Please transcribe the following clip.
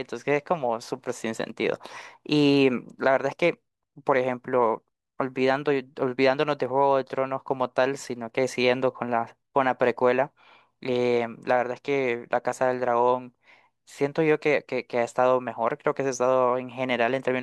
Entonces es como súper sin sentido. Y la verdad es que, por ejemplo, olvidando, olvidándonos de Juego de Tronos como tal, sino que siguiendo con la, con la precuela, eh, la verdad es que La Casa del Dragón, siento yo que, que, que ha estado mejor, creo que se ha estado en general, en términos